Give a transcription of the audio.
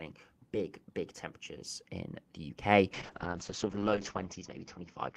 getting big, big temperatures in the UK. Um, so sort of low 20s, maybe 25